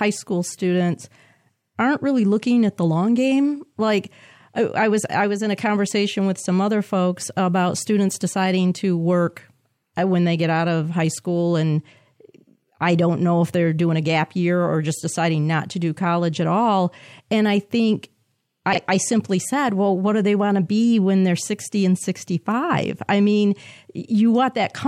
high school students, aren't really looking at the long game. Like, I, was I was in a conversation with some other folks about students deciding to work uh, when they get out of high school and I don't know if they're doing a gap year or just deciding not to do college at all. And I think I, I simply said, well, what do they want to be when they're 60 and 65? I mean, you want that